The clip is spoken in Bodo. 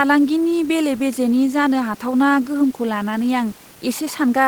फालांगिनि बेले बेजेनि जानो हाथावना गोहोमखौ लानानै आं एसे